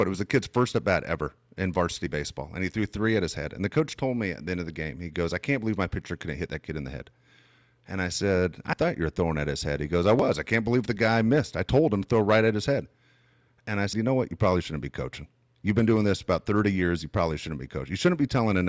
what? It was the kid's first at bat ever in varsity baseball. And he threw three at his head. And the coach told me at the end of the game, he goes, I can't believe my pitcher couldn't hit that kid in the head. And I said, I thought you were throwing at his head. He goes, I was. I can't believe the guy missed. I told him to throw right at his head. And I said, You know what? You probably shouldn't be coaching. You've been doing this about 30 years. You probably shouldn't be coach. You shouldn't be telling